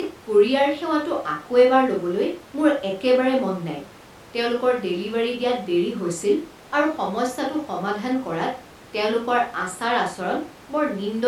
কোৰিয়াৰ সেৱাটো আকৌ এবাৰ ল'বলৈ মোৰ একেবাৰে মন নাই। তেওঁলোকৰ ডেলিভাৰী দিয়াত দেৰি হৈছিল আৰু সমস্যাটো সমাধান কৰাত তেওঁলোকৰ আচাৰ আচৰণ বৰ নিন্দনীয়